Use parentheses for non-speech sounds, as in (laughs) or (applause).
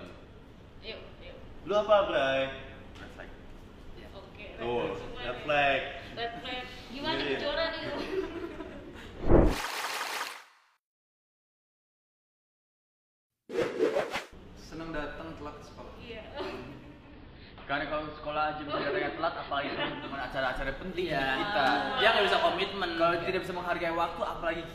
Yuk, yuk. Lu apa, Bray? Get flag. Ya, Oke, okay, red, oh, red flag. Red flag. Gimana kecoran itu? Senang datang telat ke sekolah. Iya karena kalau sekolah aja bisa datangnya (laughs) telat apalagi teman-teman acara-acara penting ya. kita dia nggak bisa komitmen kalau ya. tidak bisa menghargai waktu apalagi